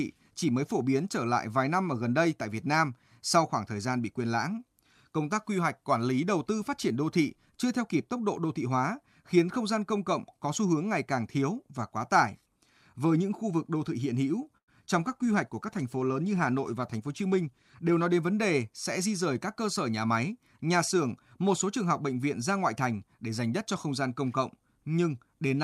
chỉ mới phổ biến trở lại vài năm ở gần đây tại Việt Nam sau khoảng thời gian bị quên lãng. Công tác quy hoạch, quản lý, đầu tư phát triển đô thị chưa theo kịp tốc độ đô thị hóa, khiến không gian công cộng có xu hướng ngày càng thiếu và quá tải. Với những khu vực đô thị hiện hữu, trong các quy hoạch của các thành phố lớn như Hà Nội và thành phố Hồ Chí Minh đều nói đến vấn đề sẽ di rời các cơ sở nhà máy, nhà xưởng, một số trường học bệnh viện ra ngoại thành để dành đất cho không gian công cộng, nhưng đến